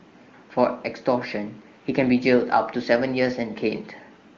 for extortion he can be jailed up to Seven years and caned